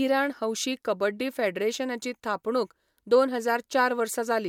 इराण हौशी कबड्डी फेडरेशनाची थापणूक दोन हजार चार वर्सा जाली.